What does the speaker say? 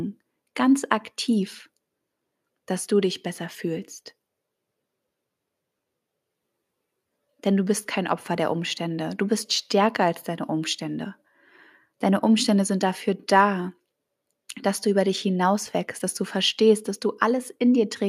ganz aktiv, dass du dich besser fühlst? Denn du bist kein Opfer der Umstände. Du bist stärker als deine Umstände. Deine Umstände sind dafür da, dass du über dich hinauswächst, dass du verstehst, dass du alles in dir